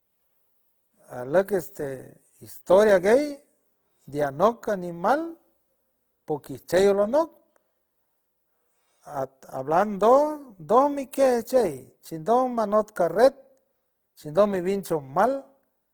asloc este de historia guey de anock animal poquiechey alonoc hablando do mi quie chey shindow manot carret, shindow mi bin chomal